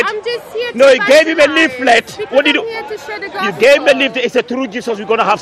I'm just here no, he gave him a leaflet. What did you? You gave him a leaflet. It's a true Jesus. We're gonna have